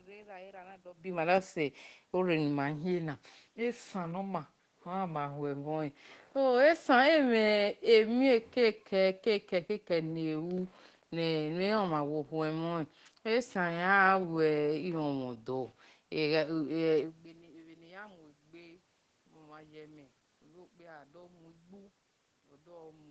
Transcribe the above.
mano dokiyanre esanoma mama heemhonhe esan gha yan lue lomhon do bhe ne ya muegbe emama yeme eni kpia kado mui igbu yo